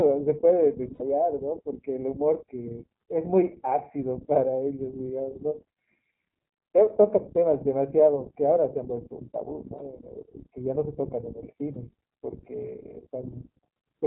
se puede desmayar, ¿no? Porque el humor que es muy ácido para ellos, digamos, ¿no? to- toca temas demasiado que ahora se han vuelto un tabú, ¿no? Eh, Que ya no se tocan en el cine porque están